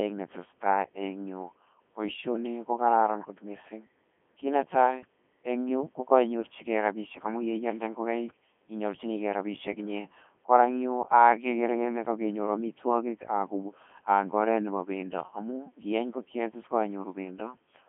netesetai boisioni ko kararan kot missing kit netai en yo kokainyorchikee rabisiek amuun yekialdaen ingokaik inyorchikee rabisiek en rabinik. En oret nebo pendo amuun ieny ingokiet kianyoru pendo